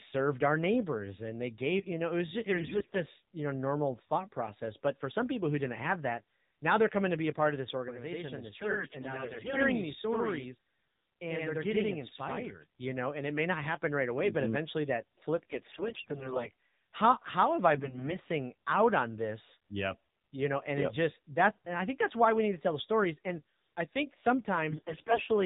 served our neighbors and they gave, you know, it was just, it was just this, you know, normal thought process, but for some people who didn't have that, now they're coming to be a part of this organization, this church, and now they're hearing these stories and they're getting inspired, you know, and it may not happen right away, mm-hmm. but eventually that flip gets switched and they're like, how how have I been missing out on this? Yeah. You know, and yep. it just that and I think that's why we need to tell the stories. And I think sometimes, especially,